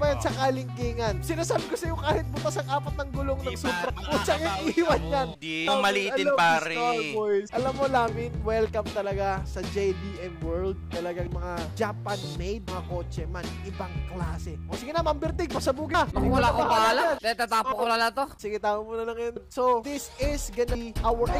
pa yan oh. sa kalingkingan. Sinasabi ko sa'yo, kahit butas ang apat ng gulong di ng Supra putsang yung iwan yan. Oh. Di, kung maliitin pare. Alam mo, Lamin, welcome talaga sa JDM World. Talagang yung mga Japan-made mga kotse man, ibang klase. O sige na, Ma'am pasabugin na. Ako wala akong pangalan. Itatapo ko na lang to. Sige, tapo mo na lang yan So, this is gonna be our